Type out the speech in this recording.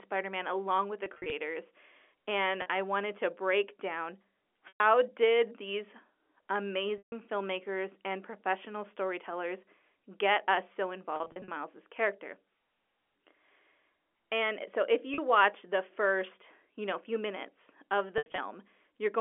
Spider Man along with the creators. And I wanted to break down how did these amazing filmmakers and professional storytellers get us so involved in Miles's character. And so if you watch the first, you know, few minutes of the film, you're